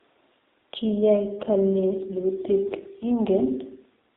Kiyai kalelutik ingen?